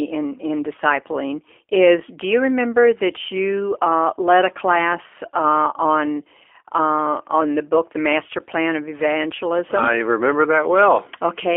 in, in discipling, is do you remember that you uh, led a class uh, on uh, on the book, The Master Plan of Evangelism? I remember that well. Okay,